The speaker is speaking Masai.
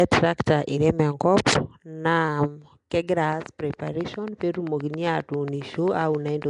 trakta iirem enkop naa kegira aas preparation peetumoki aatuniisho atuun naaji